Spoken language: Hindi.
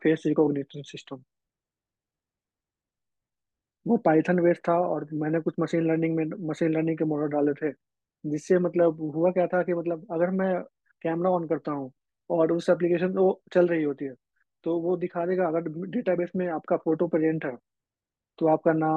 फेस रिकॉग्निशन सिस्टम वो पाइथन बेस्ड था और मैंने कुछ मशीन लर्निंग में मशीन लर्निंग के मॉडल डाले थे जिससे मतलब हुआ क्या था कि मतलब अगर मैं कैमरा ऑन करता हूँ और उस एप्लीकेशन वो चल रही होती है तो वो दिखा देगा अगर डेटाबेस में आपका फोटो प्रेजेंट है तो आपका नाम